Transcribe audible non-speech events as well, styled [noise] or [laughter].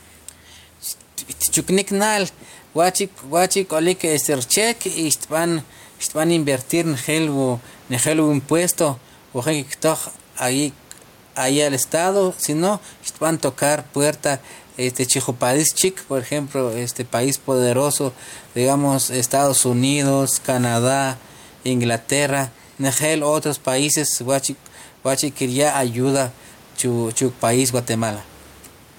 Xtchuknik na'l wa'chi', wa'chi' k'olik este rcheek i xtb'an, axtb'an invertir njel, njel wu [hesitation] impueston wu njin ktoj ahí al estado sino xtb'an tokar puerta chi jun pais chik por ejemplo país poderoso digamos estado unidos canadá, inglaterra ngel otros paises wachi, wa'chi' kiryaa ayuda chu wu pais guatemala..